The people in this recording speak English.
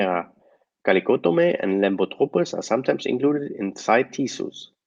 genera, "Calicotome" and "Lembotropis" are sometimes included in "Cytisus".